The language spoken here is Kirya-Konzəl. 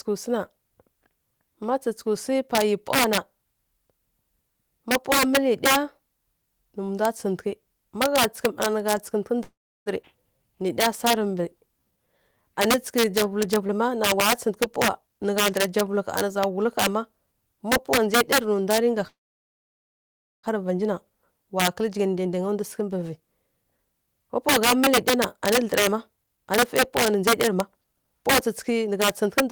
tsǝghǝghǝw swu na, ma tsǝghǝghǝw swu pa ˈyi pawa na, ma pawa mǝlǝ ɗya, nǝ ndwa tsǝghǝghǝ ma gha tsǝghǝghǝ mma na nǝ ndwa tsǝghǝghǝ ndǝrǝ nǝɗya sarǝ mbǝ anǝ tsǝghǝghǝ javulǝ javulǝ ma na wa ya tsǝghǝghǝ pawa nǝ za hwudli ha má, ma pawa ndza dya ma pawa ndza dya rǝ nǝ ndwa rǝnka há rǝ vanji na wa kǝlǝ jighǝni ndaindyanga ndwi sǝghǝ mbǝ vǝ. Má pawa gha mǝlǝ dya na anǝ dlǝra ma anǝ fai pawa na ndza ɗya rǝ ma. Pawa tsǝghǝghǝ nǝ gha tsǝghǝghǝ